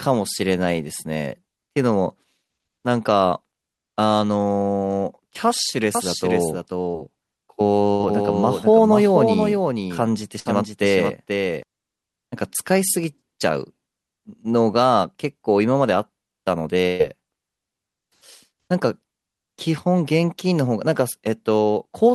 かもしれないですね。けども、なんか、あのーキャッシュレスだと、こう、なんか魔法のように感じてしまって、なんか使いすぎちゃう。のが結構今まであったので、なんか基本現金の方が、なんか、えっと、交